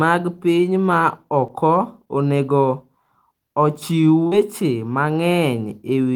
mag piny ma oko onego ochiw weche mang'eny ewi